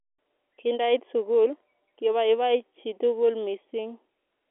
Kindait sukul, kibaibai chitukul mising